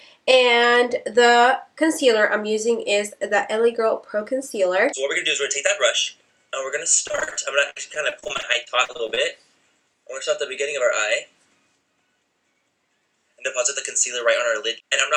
And the concealer I'm using is the L.A. Girl Pro Concealer. So what we're going to do is we're going to take that brush and we're going to start. I'm going to actually kind of pull my eye taut a little bit. I'm going to start at the beginning of our eye and deposit the concealer right on our lid. And I'm